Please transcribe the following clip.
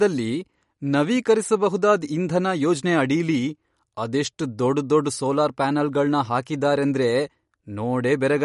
ಏರಿಯಾದಲ್ಲಿ ನವೀಕರಿಸಬಹುದಾದ್ ಇಂಧನ ಯೋಜ್ನೆ ಅಡಿಲಿ ಅದೆಷ್ಟ್ ದೊಡ್ಡ್ ದೊಡ್ಡ್ ಸೋಲಾರ್ ಪ್ಯಾನಲ್ಗಳ್ನ ಹಾಕಿದಾರೇಂದ್ರೆ, ನೋಡೇ